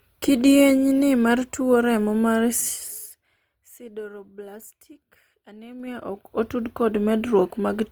kidieny ni mar tuo remo mar sideroblastic anemia ok otud kod medruok mar